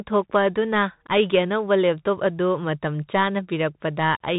ꯄꯨꯊꯣꯛꯄ ꯑꯗꯨꯅ ꯑꯩꯒꯤ ꯑꯅꯧꯕ ꯂꯦꯞꯇꯣꯞ ꯑꯗꯨ ꯃꯇꯝꯆꯥꯅ ꯄꯤꯔꯛꯄꯗ ꯑꯩ